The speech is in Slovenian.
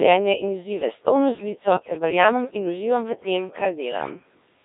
življenje in izzive s polno žlico, ker verjamem in uživam v, tem kar delam.